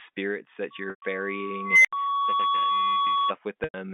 spirits that you're ferrying stuff like that, and then you do stuff with them,